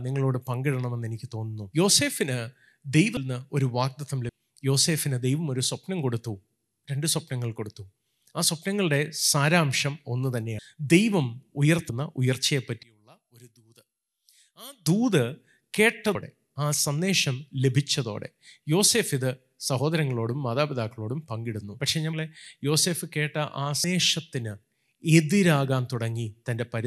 നിങ്ങളോട് പങ്കിടണമെന്ന് എനിക്ക് തോന്നുന്നു യോസെഫിന് ദൈവത്തിൽ നിന്ന് ഒരു വാഗ്ദത്തം യോസെഫിന് ദൈവം ഒരു സ്വപ്നം കൊടുത്തു രണ്ട് സ്വപ്നങ്ങൾ കൊടുത്തു ആ സ്വപ്നങ്ങളുടെ സാരാംശം ഒന്ന് തന്നെയാണ് ദൈവം ഉയർത്താൻ പോകുന്ന ഉയർച്ചയെ പറ്റിയുള്ള ഒരു ദൂത് ആ ദൂത് കേട്ടതോടെ ആ സന്ദേശം ലഭിച്ചതോടെ യോസെഫ് ഇത് സഹോദരങ്ങളോടും മാതാപിതാക്കളോടും പങ്കിടുന്നു പക്ഷെ ഞാൻ സഹോദരങ്ങളെ യോസെഫ് കേട്ട ആ സന്ദേശത്തിന് എതിരാകാൻ തുടങ്ങി തൻ്റെ